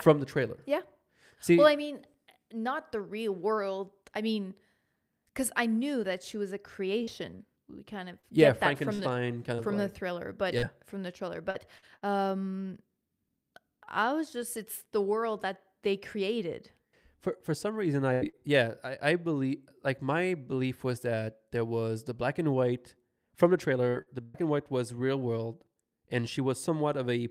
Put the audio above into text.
From the trailer. Yeah. See. Well, I mean, not the real world. I mean, because I knew that she was a creation. We kind of yeah get that from the, kind of from like, the thriller, but yeah. from the trailer. But um, I was just it's the world that they created. For for some reason, I yeah I I believe like my belief was that there was the black and white from the trailer. The black and white was real world and she was somewhat of a